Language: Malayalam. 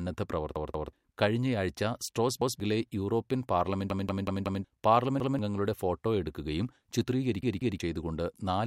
സന്നദ്ധപ്രവർത്തകർ കഴിഞ്ഞയാഴ്ച സ്ട്രോസ്ബർഗിലെ യൂറോപ്യൻ പാർലമെൻ്റ് കെട്ടിടങ്ങളിൽ പാർലമെൻ്റംഗങ്ങളുടെ ഫോട്ടോ എടുക്കുകയും ചിത്രീകരിക്കുകയും ചെയ്തുകൊണ്ട് നാല്